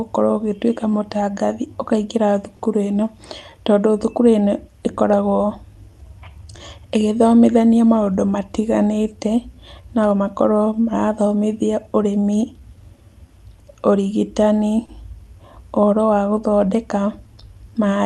gũkorũo ũgĩtũĩka mũtangathi ũkaingĩra thũkũrũ ĩno, tondũ thũkũrũ ĩno ĩkoragwo ĩgĩthomithania maũndũ matiganĩte. No makarwo marathomithia ũrĩmi, ũrigitanii, ũhorũ wa gũthondeka maĩ,